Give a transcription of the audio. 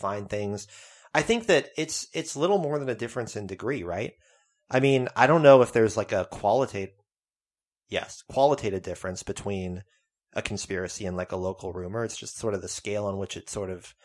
redefine things. I think that it's it's little more than a difference in degree, right? I mean, I don't know if there's like a qualitative, yes, qualitative difference between a conspiracy and like a local rumor. It's just sort of the scale on which it sort of